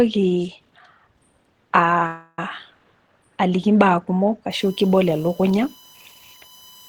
aa aliki mbaa kumok ashu kibol elukunya nidol